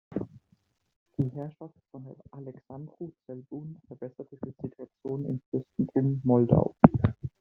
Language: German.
Die Herrschaft von Alexandru cel Bun verbesserte die Situation im Fürstentum Moldau.